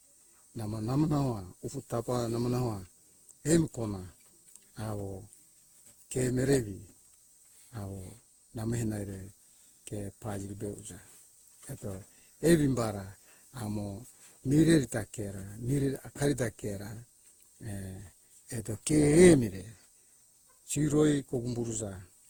Namanama nawa ufu tapa nama nawa emu kona awo ke merevi awo namehena ere ke paziri be usa eto evimbara amo mireri ta kera mire hakarita kera eto ke mire siroi kombo uza